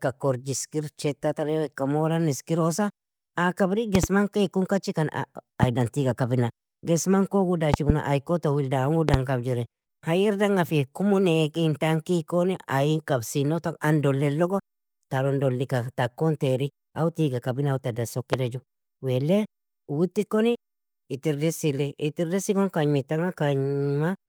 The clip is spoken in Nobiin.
korje iskir, sheta tani weaka molan iskirosa, aa kabri gesman kueaku kachikan aydan tiga kabina, gesman kogu dachimuna, aykoto wildi angudan kabjire hayirdangafi kumune igintan kikoni, ayin kabsinog, tak_andolelogo, taron dollikan takon teari, aw tiga kabin, aw tadan sokida ju, weale? Uoti koni itirdesili, itirdesigon kagnwid tanga kagnwa, yala karbunatu tanga aw jaditang idirr nifaa sukirosa, nibrano nifa sukirosa, tigir iskirosa, yala inna wida minga awre? Kabid lekin kaba narilo doldiru, ade_adesin feta kon taban shorbali yan, udog adeska ikan shorbali, shorba ang okir malika wediba tegliya tanga ashrikir allosa, kaba nari terekoni edaera kudud terekon wildin doro, okka narran ganaya, taka fetosa kabjiru aw husan edaera gon dukija kaba nari gon dukija, fili tere lo ka_dakan kabja.